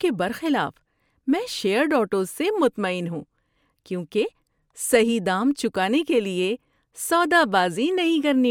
کے برخلاف، میں شیٔرڈ آٹوز سے مطمئن ہوں کیونکہ صحیح دام چکانے کے لیے سودا بازی نہیں کرنی